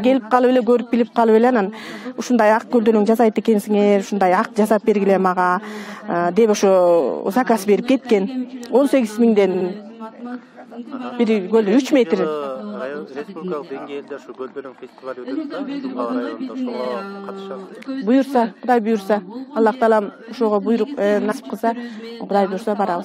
келип калып эле көрүп билип калып эле анан ушундай ак көлдөлөң жасайт экенсиңер ушундай ак жасап бергиле мага деп ошо заказ берип кеткен он сегиз миңден бир көл үч метр республикалык деңгээлде ушу көлдөрдүн фестивали өтөт да дубал районунда ошого катышасыз буюрса кудай буюрса аллах таалам ошого буйрук насип кылса кудай буюрса барабыз